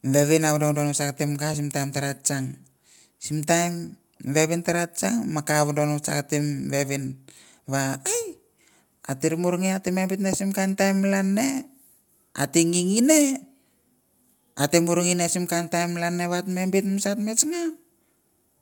Vevin a vododon vatsakte mi ka sim taim tara tsang sim taim mi vevin tara tsang mi ka a vodon vatsakte mi vevin, va ai ate ra morangei ate me bet sim kain taim malan ne, ate ngingi ne, ate morngei sim kain taim malan ne va te me bet misa vat me tsanga.